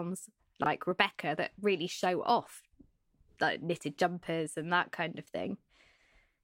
films like Rebecca that really show off like knitted jumpers and that kind of thing.